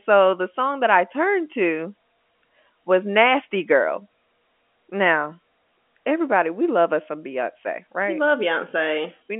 so the song that I turned to was "Nasty Girl." Now, everybody, we love us some Beyonce, right? We love Beyonce. We